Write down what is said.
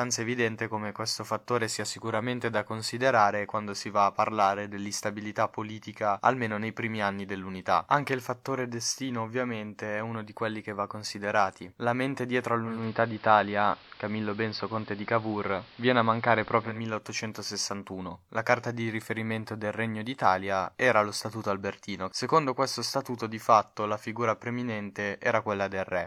evidente come questo fattore sia sicuramente da considerare quando si va a parlare dell'instabilità politica almeno nei primi anni dell'unità. Anche il fattore destino ovviamente è uno di quelli che va considerati. La mente dietro all'unità d'Italia Camillo Benso conte di Cavour, viene a mancare proprio nel 1861. La carta di riferimento del Regno d'Italia era lo Statuto Albertino. Secondo questo statuto di fatto la figura preminente era quella del re.